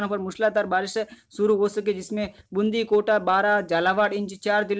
पर मूसलाधार बारिश शुरू हो सके जिसमें बूंदी कोटा बारा झालावाड़ इन चार जिलों